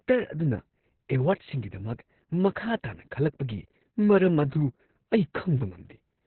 actor ꯑꯗꯨꯅ ꯑꯦꯋꯥꯔꯗꯁꯤꯡꯒꯤꯗꯃꯛ ꯃꯈꯥ ꯇꯥꯅ ꯈꯜꯂꯛꯄꯒꯤ ꯃꯔꯝ ꯑꯗꯨ ꯑꯩ ꯈꯪꯕ ꯉꯝꯗꯦ